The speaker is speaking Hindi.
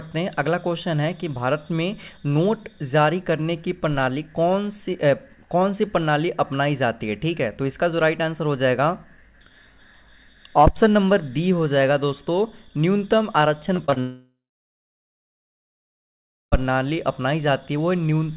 बढ़ते हैं अगला क्वेश्चन है कि भारत में नोट जारी करने की प्रणाली कौन सी ए, कौन सी प्रणाली अपनाई जाती है ठीक है तो इसका जो राइट आंसर हो जाएगा ऑप्शन नंबर बी हो जाएगा दोस्तों न्यूनतम आरक्षण प्रणाली प्रणाली अपनाई जाती है वो न्यूनतम